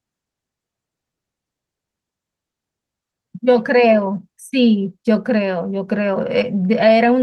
Yo creo, sí, yo creo, yo creo. Eh, de- eran